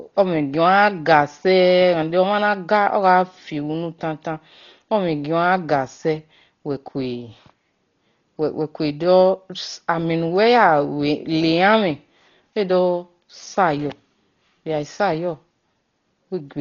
ga ramude omhan-na ga ogh-fibhu-unu kain kain omhen egi-oyan gha seee we-kue amen nuwe gha-sayo